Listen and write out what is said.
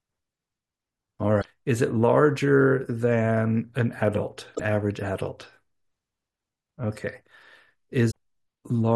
All Is it larger than an adult, average adult? Okay. Is